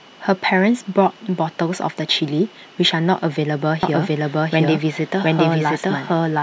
her parents brought bottles of the Chilli which are not available here when they visited her last month